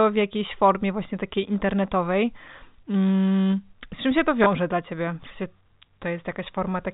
w jakiejś formie właśnie takiej internetowej. Mm, z czym się to wiąże dla ciebie? W sensie to jest jakaś forma